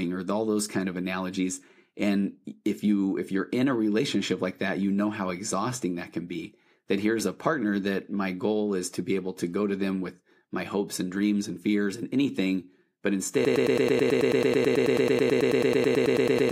or all those kind of analogies and if you if you're in a relationship like that you know how exhausting that can be that here's a partner that my goal is to be able to go to them with my hopes and dreams and fears and anything but instead